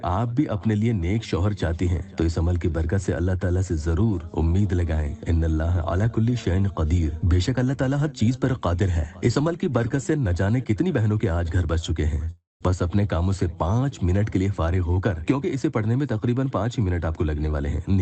आप भी अपने लिए नेक शोहर चाहती हैं तो इस अमल की बरकत से अल्लाह ताला से जरूर उम्मीद लगाए इन अल्लाह अला कुल्ली शैन कदीर बेशक अल्लाह ताला हर चीज पर कादिर है इस अमल की बरकत से न जाने कितनी बहनों के आज घर बच चुके हैं बस अपने कामों से पाँच मिनट के लिए फारिग होकर क्योंकि इसे पढ़ने में तकरीबन पाँच ही मिनट आपको लगने वाले हैं